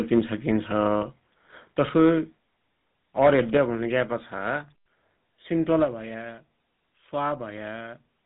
ले चिनी सकिन्छा। तसोई सिण्टला भया, स्वा भया,